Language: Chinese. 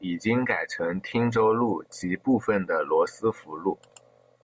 已经改成汀州路及部分的罗斯福路。